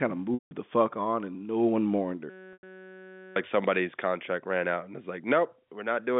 kind of moved the fuck on and no one mourned her. like somebody's contract ran out and it's like, nope, we're not doing